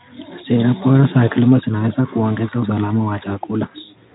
Sera bora za kilimo zinaweza kuongeza usalama wa chakula.